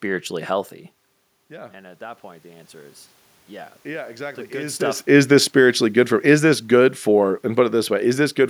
spiritually healthy? Yeah. And at that point, the answer is yeah. Yeah, exactly. Is stuff. this is this spiritually good for? Is this good for? And put it this way: Is this good